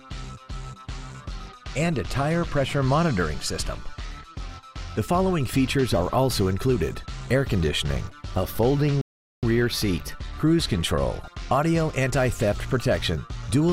and a tire pressure monitoring system. The following features are also included air conditioning, a folding rear seat, cruise control, audio anti-theft protection, dual